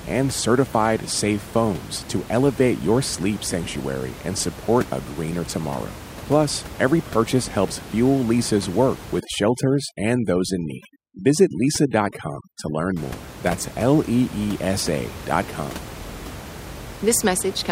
and certified safe foams to elevate your sleep sanctuary and support a greener tomorrow. Plus, every purchase helps fuel Leesa's work with shelters and those in need. Visit leesa.com to learn more. That's L E E S A dot com. This message